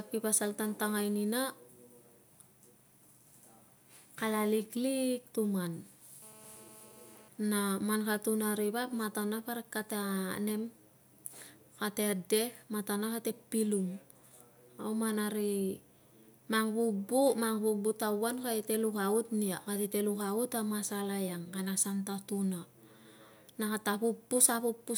ki pasal tan tangai nina, kala liklik tuman na man ka tun a ri vap, matana parik ka te nem, kate de, matana kate pilum. Au man a, ri, mang vubu, mang vubu tauan kate lukaut nia, kate lukaut a masalai ang kana asan ta tuna na kata apupus, apupus